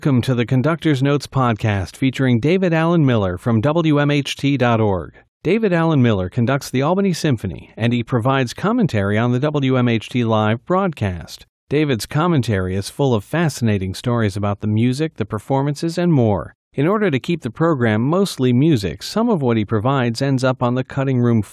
to the Conductor's Notes podcast featuring David Allen Miller from WMHT.org. David Allen Miller conducts the Albany Symphony and he provides commentary on the WMHT Live broadcast. David's commentary is full of fascinating stories about the music, the performances, and more. In order to keep the program mostly music, some of what he provides ends up on the cutting room